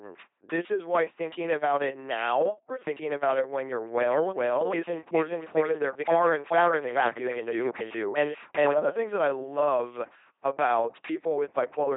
This is why thinking about it now or thinking about it when you're well is important because there are, in fact, things that you can do. And one of the things that I love about people with bipolar